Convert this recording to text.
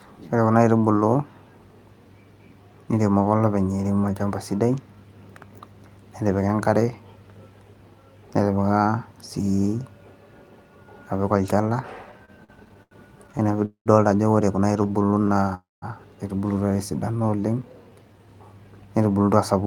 ore kuna aitubulu, idim ake olopeny airemo olchampa sidai, nitipika enkare, nitipika sii olchala, naa ina pee idolta ajo ore kuna aitubulu naa kisidan oleng netubulutua aa